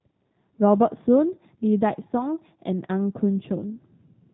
Robert Soon Lee Dai Soh and Ang Yau Choon